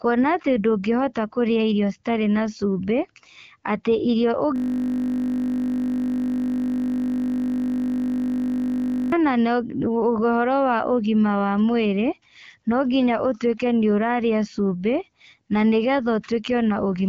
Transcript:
kuona atĩ ndũngĩhota kũrĩa irio citarĩ na cumbĩ, atĩ irio ũngĩ no ũhoro ũgima wa mwĩrĩ, no nginya ũtuĩke nĩ ũrarĩa cumbĩ, na nĩgetha ũtuĩke ona ũgima